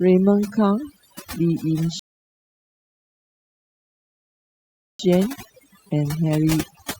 Raymond Kang Lee Yi Shyan and Harry